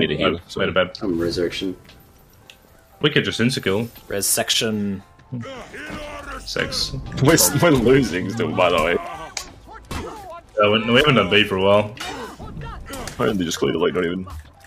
need a heal. I oh, a I'm resurrection. We could just insta-kill. Res section. Sex. We're, we're losing still, by the way. Uh, we, we haven't done B for a while. I only just cleared it, like, not even